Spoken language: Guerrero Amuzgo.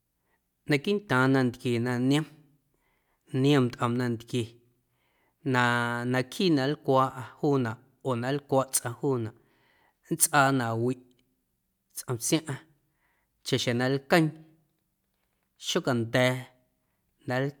Naquiiꞌntaaⁿ nantquie na niom, niom ntꞌom nantquie na naquiiꞌ na lcuaaⁿꞌa juunaꞌ oo na nlcwaꞌ tsꞌaⁿ juunaꞌ nntsꞌaanaꞌ wiꞌ tsꞌom tsiaⁿꞌaⁿ chaxjeⁿ na lqueeⁿ xocanda̱a̱ na